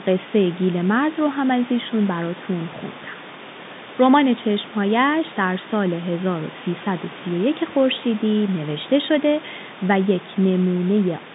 قصه گیل مرد رو هم از ایشون براتون خوندم. رمان چشمهایش در سال 1331 خورشیدی نوشته شده و یک نمونه